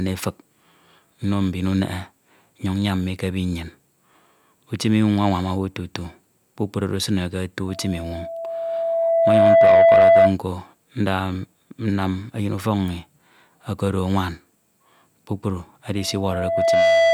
efik nno mbin unehe mman nyam mi ke ebi nnyin. Utim inwoñ anwam owu tutu, kpukpru oro esine kotu utim inwoñ mmọnyuñ ntuak ukọd eke mi nko nnam eyin ufọk inni okodo nwan edi se iwọrọde k'utim